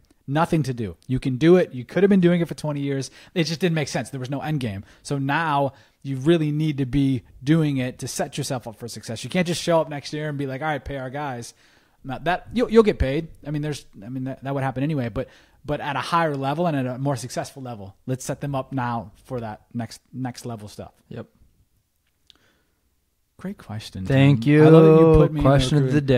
Nothing to do. You can do it. You could have been doing it for 20 years. It just didn't make sense. There was no end game. So now you really need to be doing it to set yourself up for success. You can't just show up next year and be like, all right, pay our guys. Now that you'll, you'll get paid. I mean, there's, I mean, that, that would happen anyway, but, but at a higher level and at a more successful level, let's set them up now for that next, next level stuff. Yep. Great question. Thank Tim. you. I love that you put me question of the